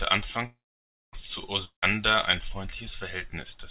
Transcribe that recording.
anfangs zu Osiander ein freundliches Verhältnis, das